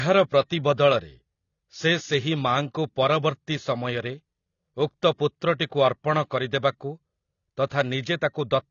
ଏହାର ପ୍ରତିବଦଳରେ, ସେ ସେହି ମାଆଙ୍କୁ ପରବର୍ତ୍ତୀ ସମୟରେ ଉକ୍ତ ପୁତ୍ରଟିକୁ ଅର୍ପଣ କରିଦେବାକୁ ତଥା ନିଜେ ତାକୁ